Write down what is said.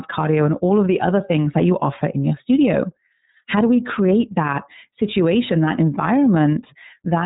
cardio and all of the other things that you offer in your studio. How do we create that situation, that environment that